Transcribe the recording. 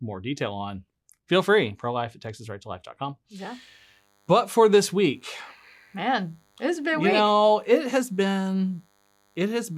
more detail on feel free Pro life at texasrighttolife.com yeah but for this week man it's been you week. know it has been it has